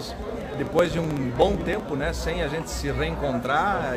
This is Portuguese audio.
depois de um bom tempo, né, sem a gente se reencontrar,